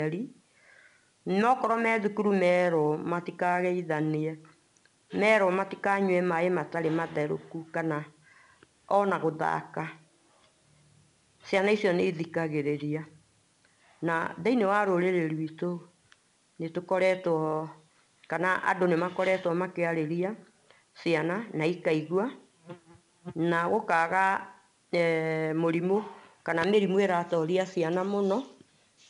Na okorwo me thukuru merwo matikageithanie merwo matikanyue maĩ matarĩ matherũku kana ona gũthaka, ciana icio nĩ ithikagĩrĩria. Na thĩinĩ wa rũrĩrĩ rwitũ nĩ tũkoretwo kana andũ nĩ makoretwo makĩarĩria ciana na ikaigua, na gũkaaga mũrimũ kana mĩrimũ ĩratoria ciana mũno.